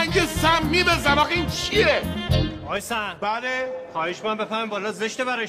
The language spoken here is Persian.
سمی بزن آقا این چیه آقای بله خواهش من بفهم بالا زشته برای